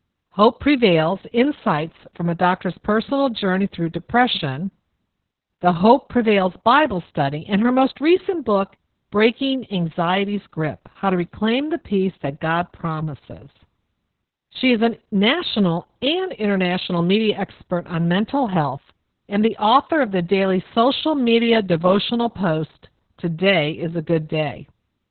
Hope Prevails Insights from a Doctor's Personal Journey Through Depression, the Hope Prevails Bible Study, and her most recent book, Breaking Anxiety's Grip How to Reclaim the Peace That God Promises. She is a national and international media expert on mental health and the author of the daily social media devotional post, Today is a Good Day.